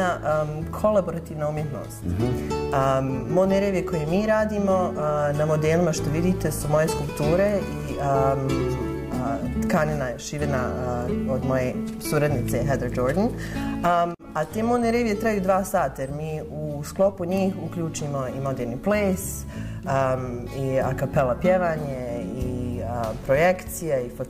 kolaborativna umjetnost. um, mhm. Monerevi koje mi radimo na modelima što vidite su moje skulpture i tkanina je šivena od moje suradnice Heather Jordan. Um, a te revije traju dva sata jer mi u sklopu njih uključimo i moderni ples, um, i a cappella pjevanje, i projekcije, i